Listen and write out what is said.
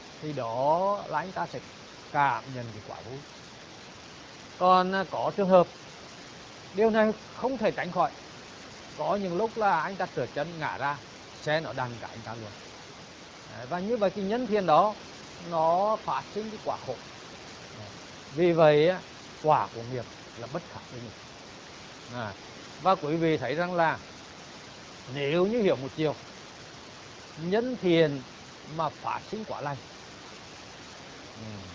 thì đó là anh ta sẽ cảm nhận cái quả vui còn à, có trường hợp điều này không thể tránh khỏi có những lúc là anh ta trượt chân ngã ra xe nó đành cả anh ta luôn và như vậy cái nhân thiên đó nó phát sinh cái quả khổ vì vậy à, quả của nghiệp là bất khả tư nghị và quý vị thấy rằng là nếu như hiểu một chiều nhân thiện mà phát sinh quả lành ừ.